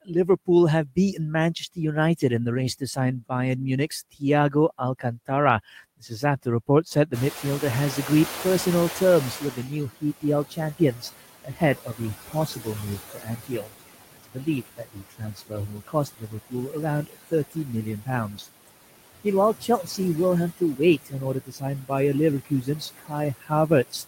Liverpool have beaten Manchester United in the race to sign Bayern Munich's Thiago Alcantara. This is after reports said the midfielder has agreed personal terms with the new EPL champions ahead of a possible move to Anfield. It's believed that the transfer will cost Liverpool around £30 million. Meanwhile, Chelsea will have to wait in order to sign Bayer Leverkusen's Kai Havertz.